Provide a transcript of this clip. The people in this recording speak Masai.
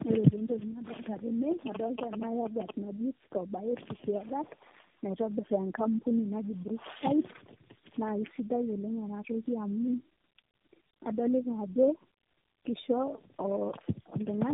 Ore taa entoki nadolta tene, adolta ena yoghurt naji probiotic yoghurt ,naitobir enkampuni naji Brookside. Na aisidai oleng' enatoki amu adolita ajo, kisho oltung'ani